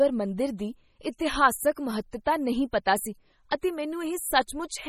ਮੰਦਰ ਦੀ ਇਤਿਹਾਸਕ ਮਹੱਤਤਾ ਨਹੀਂ ਪਤਾ ਸੀ ਅਤੇ ਮੈਨੂੰ ਇਹ ਸੱਚਮੁੱਚ